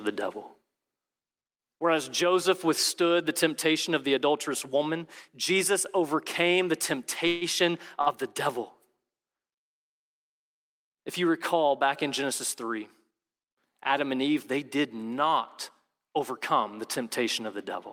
the devil. Whereas Joseph withstood the temptation of the adulterous woman, Jesus overcame the temptation of the devil. If you recall back in Genesis 3, Adam and Eve, they did not overcome the temptation of the devil.